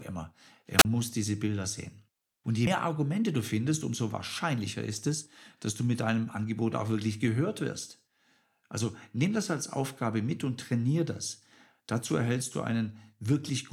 immer. Er muss diese Bilder sehen. Und mehr Argumente du findest, umso wahrscheinlicher ist es, dass du mit deinem Angebot auch wirklich gehört wirst. Also nimm das als Aufgabe mit und trainier das. Dazu erhältst du einen wirklich